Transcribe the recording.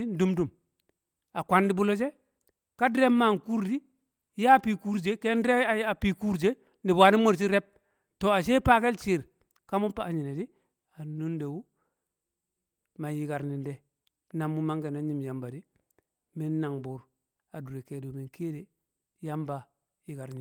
ndum ndum. A kwandi bule she, ka dire nman kuur di, ya fi kuur she, ken dire ai a fii kuur she nibi wani mor shi reb. to faa kel shiir, kamun faa nyine di, an nunde wu man yikin nin de. Na mu mange na nyim yamba di, min nang buur a dure kedi man kiye de Yamba yikar, nyi